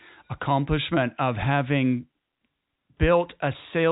accomplishment of having built a sales